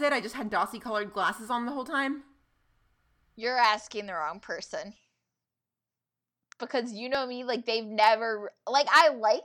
it. I just had Dawsey colored glasses on the whole time. You're asking the wrong person. Because you know me, like they've never like I like